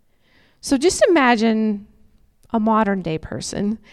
So just imagine a modern day person,